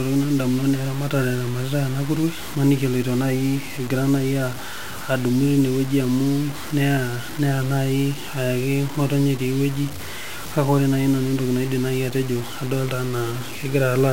nanu damunot naa eramatare eramatitae ena kurue. imaniki eloito naaji. egira naaji adamu tine wueji amu, neya naai ayaki ngotonye tiae wueji, kake ore entoki naidim naaji nanu atejo. adolta anaa kegira alo